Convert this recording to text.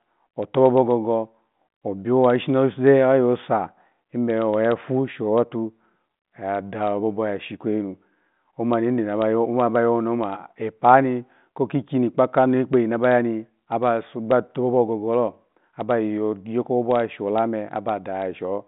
otobobo gogo, obiyo wa ishi noge ayo sa, ebe oya fushowatu oya dobobo ya shjikweyinu, omani oyede na bayo nioma, epa ni kokikini kpa kano kpeyi na ba ya ni, aba toboo gogolo, aba yi yokobobo ya shola me aba da yasho,